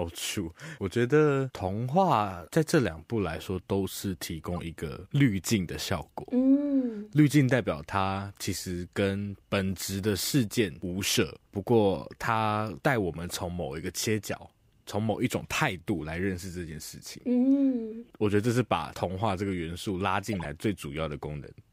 处，我觉得童话在这两部来说都是提供一个滤镜的效果。嗯，滤镜代表它其实跟本质的事件无涉，不过它带我们从某一个切角。从某一种态度来认识这件事情，嗯，我觉得这是把童话这个元素拉进来最主要的功能。